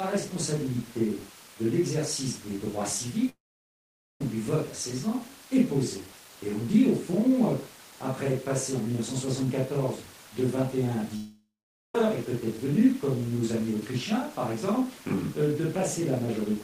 la responsabilité de l'exercice des droits civiques, du vote à 16 ans est posée. Et on dit, au fond, euh, après être passé en 1974 de 21 à 18 l'heure est peut-être venue, comme nos amis autrichiens, par exemple, hmm. de passer la majorité